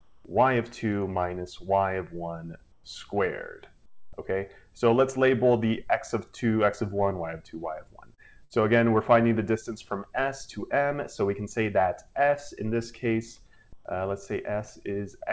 y of 2 minus y of 1 squared. Okay, so let's label the x of 2, x of 1, y of 2, y of 1. So again, we're finding the distance from s to m, so we can say that s, in this case, uh, let's say s is